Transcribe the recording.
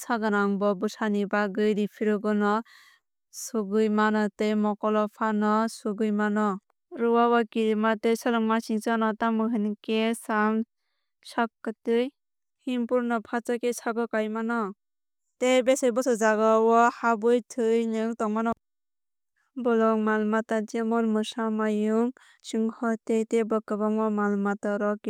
sagwnang bo bwsani bagwui rifrigwui no sugwui mano tei mokol o fano sugwui mano. Ruwa bo kirima tei selengmasisa no tamo hinkhe sam sakhatwui himfruno fatsa khe sago kaui mano tei beser busur jagao habwui thui nwng tongmano. Bolong mal mata jemon mwsa mayung singho tei tebo kwbangma mal mata rok